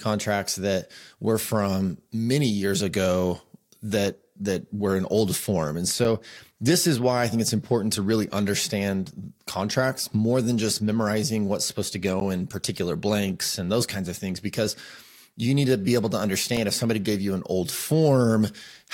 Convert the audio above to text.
contracts that were from many years ago that that were in old form. And so this is why I think it's important to really understand contracts more than just memorizing what's supposed to go in particular blanks and those kinds of things because you need to be able to understand if somebody gave you an old form,